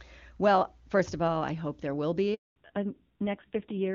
Well, first of all, I hope there will be a next 50 years,